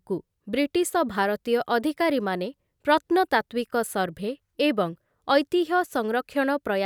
British ଭାରତୀୟ ଅଧିକାରୀମାନେ ପ୍ରତ୍ନତାତ୍ତ୍ଵିକ ସର୍ଭେ ଏବଂ ଐତିହ୍ୟ ସଂରକ୍ଷଣ